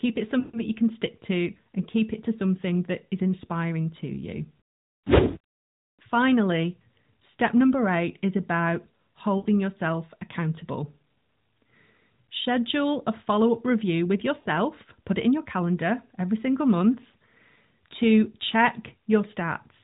Keep it something that you can stick to and keep it to something that is inspiring to you. Finally, step number eight is about holding yourself accountable schedule a follow up review with yourself, put it in your calendar every single month to check your stats,